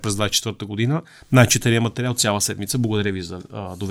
през 24-та година. Най-четирия материал цяла седмица. Благодаря ви за